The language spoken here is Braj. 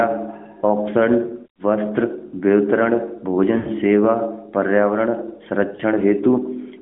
ऑक्सन वस्त्र वितरण भोजन सेवा पर्यावरण संरक्षण हेतु